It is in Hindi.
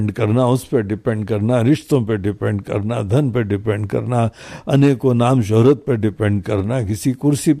करना उस पे डिपेंड करना रिश्तों पे डिपेंड करना धन पे डिपेंड करना अनेकों नाम शोहरत पे डिपेंड करना किसी कुर्सी